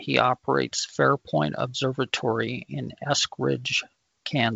he operates Farpoint Observatory in Eskridge,